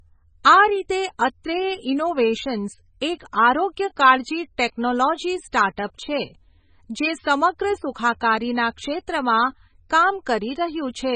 આ રીતે અત્રેય ઇનોવેશન્સ એક આરોગ્ય કાળજી ટેક્નેલેજી સ્ટાર્ટ અપ છે જે સમગ્ર સુખાકારીના ક્ષેત્રમાં કામ કરી રહ્યું છે.